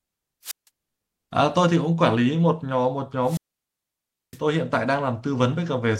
À, tôi thì cũng quản lý một nhóm một nhóm tôi hiện tại đang làm tư vấn với cả về